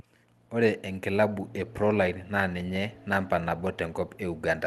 Ore eklabu e Proline naa ninye namba nabo tenkop e Uganda.